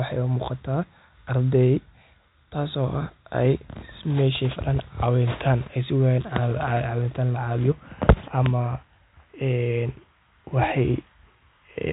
waa nooc ka mid ah digirta oo si weyn looga isticmaalo cuntooyinka dhaqanka Kenya iyo guud ahaan Geeska Afrika. Waxay ka